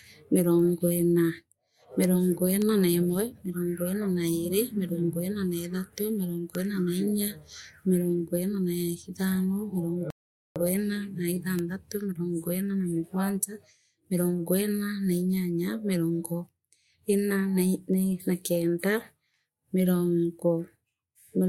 mirogo eenaa mirongo eena neemwe mirongo eena naijiri mirongo eena naithathi mirongo eena rainga mirongo eena naa itheno mirongo eena naithantathi mirongo eena na mugwanje mirongo eena nainyanya mirongo eena na ii nai na kenda mirongo